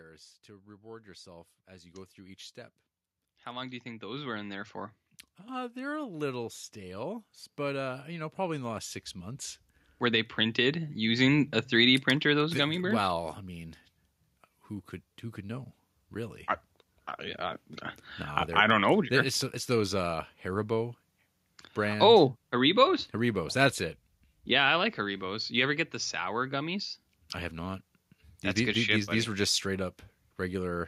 bears to reward yourself as you go through each step. How long do you think those were in there for? Uh, they're a little stale, but uh, you know, probably in the last six months were they printed using a 3D printer? Those gummy bears. Well, I mean, who could who could know really? I, I, I, I don't know. It's it's those uh, Haribo brand. Oh, Haribos. Haribos. That's it. Yeah, I like Haribos. You ever get the sour gummies? I have not. That's these, good these, shit, these, these were just straight up regular